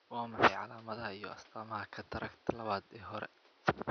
Waa maxay calamadaha iyo astamaha cataract lawaad ee hore?